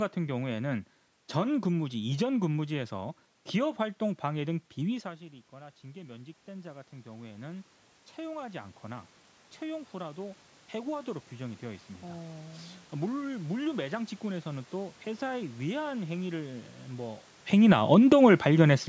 같은 경우에는 전 근무지 이전 근무지에서 기업 활동 방해 등 비위 사실이 있거나 징계 면직된 자 같은 경우에는 채용하지 않거나 채용 후라도 해고하도록 규정이 되어 있습니다. 어... 물, 물류 매장 직군에서는 또 회사의 위한 행위를 뭐 행위나 언동을 발견했을